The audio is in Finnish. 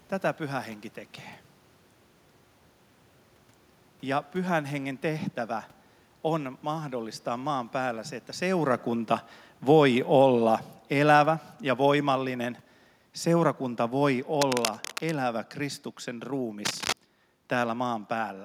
Tätä pyhä henki tekee. Ja pyhän hengen tehtävä on mahdollistaa maan päällä se, että seurakunta voi olla elävä ja voimallinen. Seurakunta voi olla elävä Kristuksen ruumis täällä maan päällä.